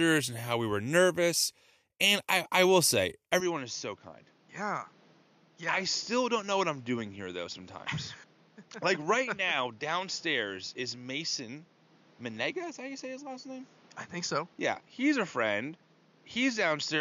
and how we were nervous. And I, I will say, everyone is so kind. Yeah. Yeah. I still don't know what I'm doing here though sometimes. like right now, downstairs is Mason Mennenga, is how you say his last name? I think so. Yeah. He's a friend he's downstairs